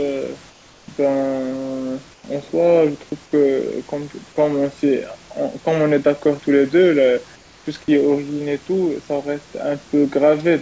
euh, ben, en soi, je trouve que comme, comme on s'est- on- comme on est d'accord tous les deux, le- tout ce qui est origine et tout, ça reste un peu gravé.